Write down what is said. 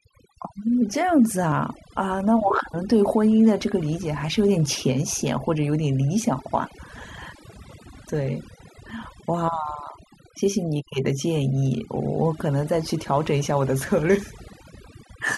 嗯，这样子啊啊，那我可能对婚姻的这个理解还是有点浅显，或者有点理想化。对，哇，谢谢你给的建议，我我可能再去调整一下我的策略。